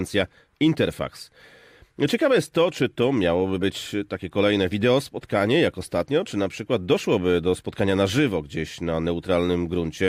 agencja Interfax. Ciekawe jest to, czy to miałoby być takie kolejne wideo spotkanie, jak ostatnio, czy na przykład doszłoby do spotkania na żywo gdzieś na neutralnym gruncie.